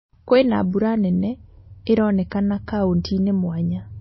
Kwĩna mbura nene ĩronekana Kauntĩ-ĩnĩ mwanya